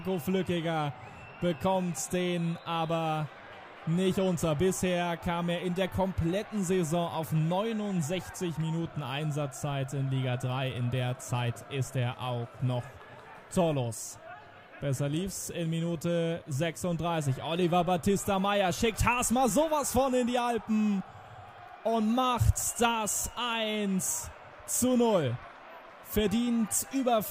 Flückiger. Bekommt den aber nicht unter. Bisher kam er in der kompletten Saison auf 69 Minuten Einsatzzeit in Liga 3. In der Zeit ist er auch noch torlos. Besser lief's in Minute 36. Oliver Battista Meyer schickt Haas mal sowas von in die Alpen und macht das 1 zu 0. Verdient